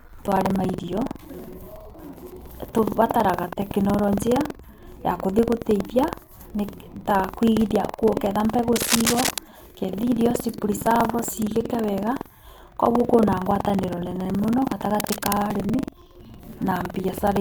twarĩma irio tũbataraga tekinoronjia ya kũthi kũteithia, ta kũigithia kũketha mbegũ cigwo, ketha ithio cipuricabwo cigĩke wega. Ũguo kwina ngwatanĩro nene muno gatagatĩ ka arĩmi na mbiacara